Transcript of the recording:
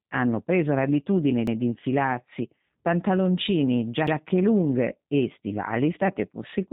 hanno preso l'abitudine di infilarsi pantaloncini, giacche lunghe e stivali, state pur sicuri